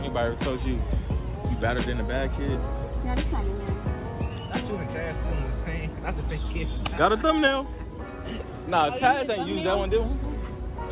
Anybody ever told you you better than a bad kid? No, that's not me. Not you and Chaz doing the same. Not the big kids. Got a thumbnail. Nah, oh, Taz ain't used that one, did one?